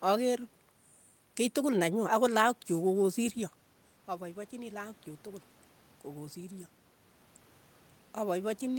akeer kiy tukul nenyo, akot lakok chuuk ko kosiro, apaipachini lakok chuk tukul kokosiryo, apaipachini